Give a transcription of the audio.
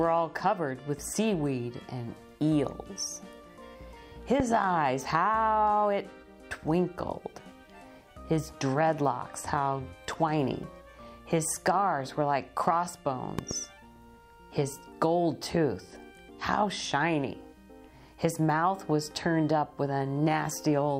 were all covered with seaweed and eels. His eyes, how it twinkled. His dreadlocks, how twiny his scars were like crossbones. His gold tooth, how shiny. His mouth was turned up with a nasty old